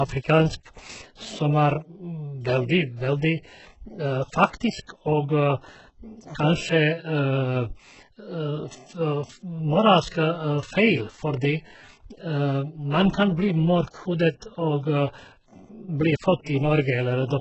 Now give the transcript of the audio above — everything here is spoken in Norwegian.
afrikansk, som er veldig, veldig faktisk og kanskje f f moralsk feil, fordi man kan bli mørkhudet og bli født i Norge eller